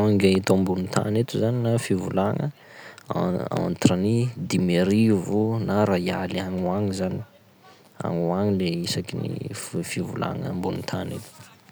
langue eto ambony tany eto zany na fivolagna: entre ny dimy arivo na ray aly agny ho agny zany; agny ho agny le isakin'ny fo- fivolagna ambony tany eto.